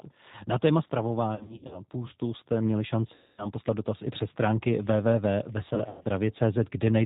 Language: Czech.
Na téma stravování a půstu jste měli šanci poslat dotaz i přes stránky www.veseleazdravě.cz, kde